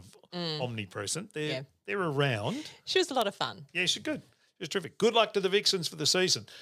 of mm. omnipresent. They're yeah. they're around. She was a lot of fun. Yeah, she's good. She's terrific. Good luck to the Vixens for the season.